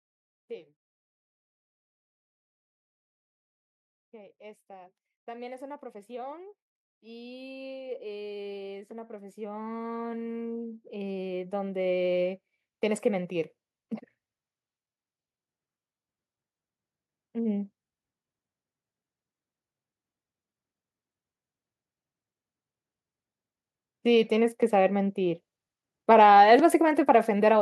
Sí. Ok, esta también es una profesión y eh, es una profesión eh, donde tienes que mentir. Ujú. Sí, tienes que saber mentir. Para, es básicamente para ofender a